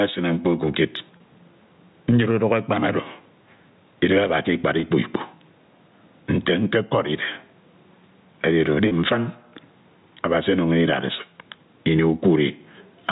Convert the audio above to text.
mesine mkpo ke ukid nyiri urik ekpan oro idighe aba ke ikpad ikpu ikpu, nte nkekoride edi oro, edi mfin Abasi ono inn idaresid, ini ukudi